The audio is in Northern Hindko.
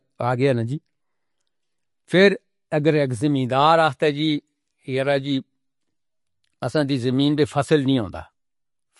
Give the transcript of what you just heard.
آ گیا نا جی؟ پھر اگر اک زمیندار آتا جی، یارو جی، اساں جی زمین پے فصل نہیں ہوندا،